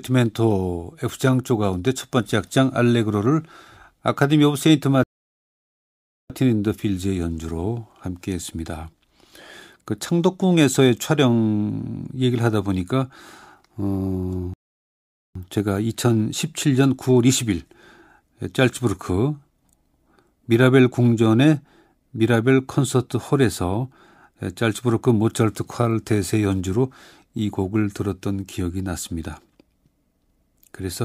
디베르트멘토 F장조 가운데 첫 번째 악장 알레그로를 아카데미 오브 세인트 마틴 인 더 필즈의 연주로 함께했습니다. 그 창덕궁에서의 촬영 얘기를 하다 보니까 어 제가 2017년 9월 20일 짤츠부르크 미라벨 궁전의 미라벨 콘서트 홀에서 짤츠부르크 모차르트 콰르텟의 연주로 이 곡을 들었던 기억이 났습니다. 그래서